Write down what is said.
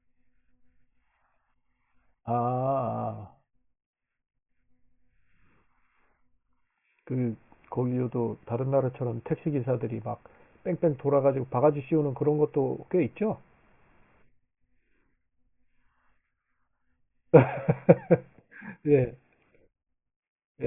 아, 아, 아. 그 거기요도 다른 나라처럼 택시 기사들이 막 뺑뺑 돌아가지고 바가지 씌우는 그런 것도 꽤 있죠. 예.